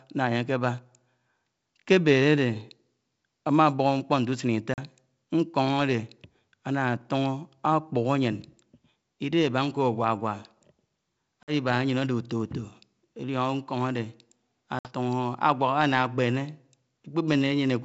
ńa ánge K̃eba k̃ebété. áde, ámáboh́o ńkpo ńte ùsen ìta, ñkon. áde ágatóhó aḱpuho̱ ayẽn Ídéhé àba̱. ñko ágwágwá áliba áyeñ ádé uto-uto, elio̱no̱ nḱon áde átońo, áwolo̱ áńah. akpenẽ, àkpebene ayen